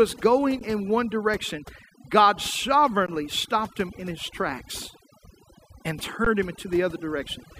was going in one direction, God sovereignly stopped him in his tracks and turned him into the other direction.